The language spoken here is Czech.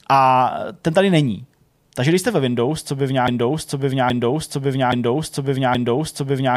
a ten tady není. Takže když jste ve Windows, co by v